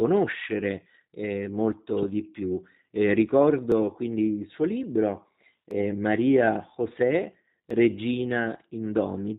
conoscere eh, molto di più. Eh, ricordo quindi il suo libro Maria José, Regina Indomita,